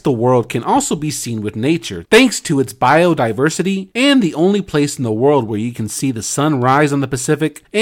the world can also be seen with nature, thanks to its biodiversity and the only place in the world where you can see the sun rise on the Pacific